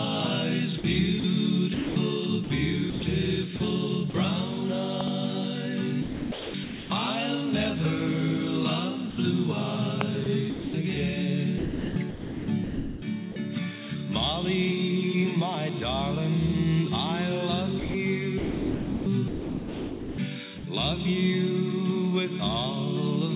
Molly, my darling, I love you. Love you with all of